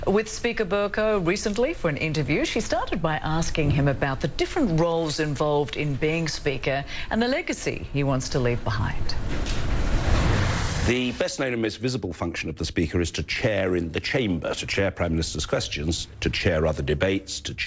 with Speaker Bercow recently for an interview. She started by asking him about the different roles involved in being Speaker and the legacy he wants to leave behind. The best known and most visible function of the Speaker is to chair in the chamber, to chair Prime Minister's questions, to chair other debates, to